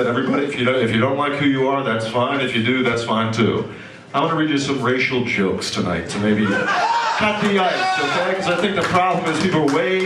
everybody, if you, don't, if you don't like who you are, that's fine. If you do, that's fine too. I want to read you some racial jokes tonight to maybe cut the ice, okay? Because I think the problem is people are way